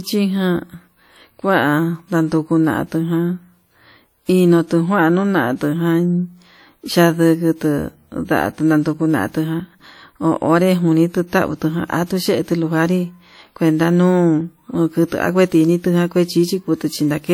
chichijan kua nanduku natuja, inuu tujuan nunatu ján chandukutu nda ndandukunatu ján ho onre kuni tu tautu ján ha tuxhetuu luvari kuenta nuu ukutu akueti ndakuechichi kutu chinaketu,